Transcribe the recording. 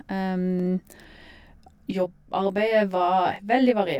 jobb Arbeidet var veldig variert.